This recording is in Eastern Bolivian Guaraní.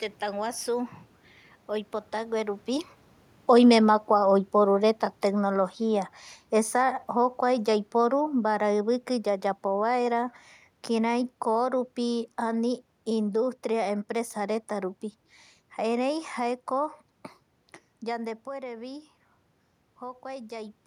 tetaguasu oipotargueupi oimema kua oiporureta tecnologia esa jokuae yaiporu mbaraeiki yayapovaera kirai koorupi ani industria rupi empresareta rupi erei jaeko yandepuerevi jokuae yaiporu